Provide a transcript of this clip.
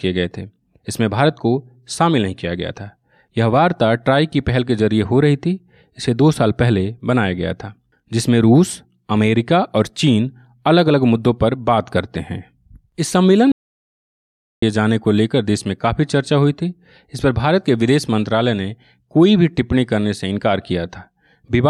किए गए थे इसमें भारत को शामिल नहीं किया गया था यह वार्ता ट्राई की पहल के जरिए हो रही थी इसे दो साल पहले बनाया गया था जिसमें रूस अमेरिका और चीन अलग अलग मुद्दों पर बात करते हैं इस सम्मेलन किए जाने को लेकर देश में काफ़ी चर्चा हुई थी इस पर भारत के विदेश मंत्रालय ने कोई भी टिप्पणी करने से इनकार किया था विवाद